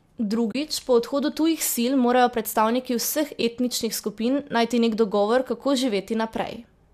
Drugič, po odhodu tujih sil morajo predstavniki vseh etničnih skupin najti nek dogovor, kako živeti naprej.